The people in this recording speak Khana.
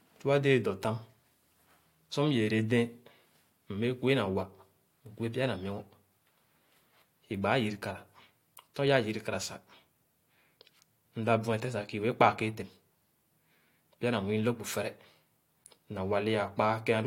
Tua dẽẽ dɔ tam, sor m̃ yẽẽrè dɛn, mbẽẽ kue na wa m̃ kue pya na muogɔ, i-gbãã yere kara, sor i-ãã yere kara sah, mda buetén sah kii wẽẽ kpãã ke-éétem, pya nwii lõg hu fere, na wa le ãã kpaa ke ãlu